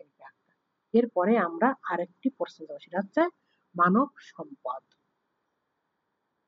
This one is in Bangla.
এর ব্যাখ্যা এরপরে আমরা আরেকটি প্রশ্ন যাবো সেটা হচ্ছে মানব সম্পদ